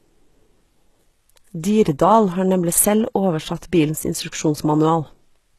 Dirdal har nemlig selv oversatt bilens instruksjonsmanual.